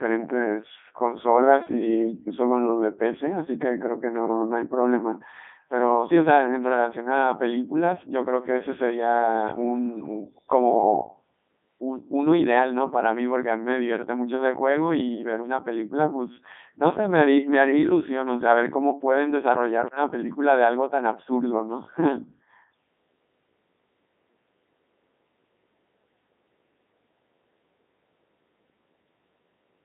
diferentes consolas y incluso con los de PC, así que creo que no, no hay problema. Pero sí, o sea, en relación a películas, yo creo que ese sería un, un- como un, uno ideal, ¿no? Para mí, porque a mí me divierte mucho ese juego y ver una película, pues, no sé, me haría, me haría ilusión, o sea, ver cómo pueden desarrollar una película de algo tan absurdo, ¿no?